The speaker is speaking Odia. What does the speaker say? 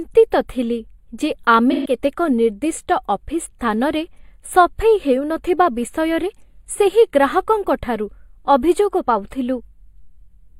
ଚିନ୍ତିତ ଥିଲି ଯେ ଆମେ କେତେକ ନିର୍ଦ୍ଦିଷ୍ଟ ଅଫିସ୍ ସ୍ଥାନରେ ସଫେଇ ହେଉନଥିବା ବିଷୟରେ ସେହି ଗ୍ରାହକଙ୍କଠାରୁ ଅଭିଯୋଗ ପାଉଥିଲୁ।